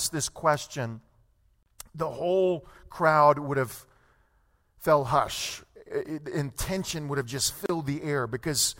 this question, the whole crowd would have fell hush. And tension would have just filled the air because